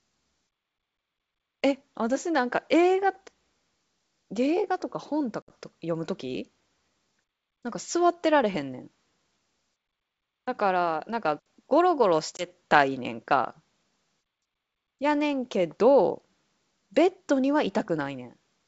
え、私なんか映画、映画とか本とかと読むとき、なんか座ってられへんねん。だから、なんかゴロゴロしてたいねんか。やねんけど、ベッドには痛くないねん。